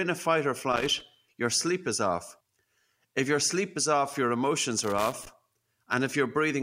in a fight or flight, your sleep is off. If your sleep is off, your emotions are off. And if your breathing